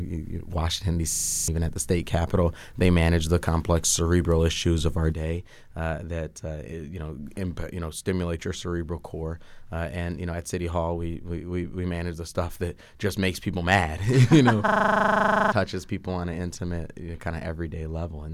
know, Washington D.C. even at the state capitol, they manage the complex cerebral issues of our day uh, that uh, you know imp- you know stimulate your cerebral core. Uh, and you know, at City Hall, we, we we manage the stuff that just makes people mad, you know, touches people on an intimate, you know, kind of everyday level, and